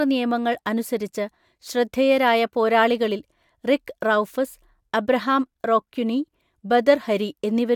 നിയമങ്ങൾ അനുസരിച്ച് ശ്രദ്ധേയരായ പോരാളികളിൽ Rick Roufus, Abraham Roqueni, Badr Hari എന്നിവരും